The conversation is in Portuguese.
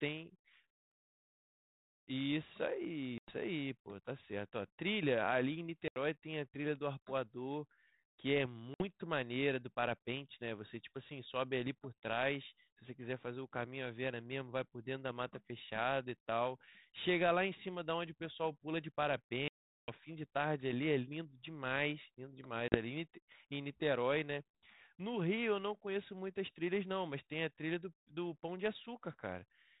tem isso aí, aí, pô, tá certo. Ó, trilha, ali em Niterói tem a trilha do Arpoador, que é muito maneira do parapente, né? Você, tipo assim, sobe ali por trás. Se você quiser fazer o caminho à Vera mesmo, vai por dentro da mata fechada e tal. Chega lá em cima da onde o pessoal pula de parapente. fim de tarde ali é lindo demais, lindo demais. Ali em Nite- em Niterói, né? No Rio eu não conheço muitas trilhas, não, mas tem a trilha do, do Pão de Açúcar, cara.